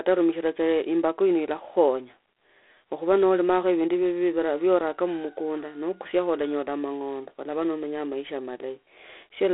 ta numishila saa imbakha imbakha ino ilakhukhonya khuba nolimakho bibyo bya uraka mumukunda nokusiakhe ulanyda amang’onda ulabaa nomenya maisha malayi sio